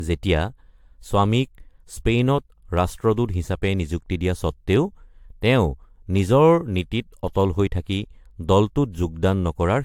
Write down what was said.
যেতিয়া, স্বামীক স্পেইনত ৰাষ্ট্ৰদূত হিচাপে নিযুক্তি দিয়া স্বত্বেও তেওঁ নিজৰ নীতিত অটল হৈ থাকি দলটোত যোগদান নকৰাৰ